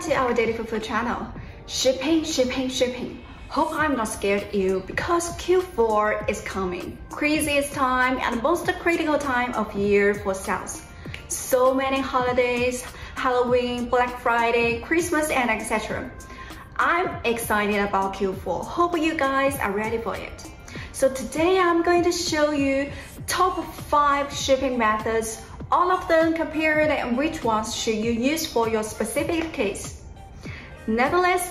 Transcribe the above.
to our Daily Fulfill channel. Shipping, shipping, shipping. Hope I'm not scared you because Q4 is coming. Craziest time and most critical time of year for sales. So many holidays, Halloween, Black Friday, Christmas and etc. I'm excited about Q4. Hope you guys are ready for it. So today I'm going to show you top 5 shipping methods all of them compared and which ones should you use for your specific case. Nevertheless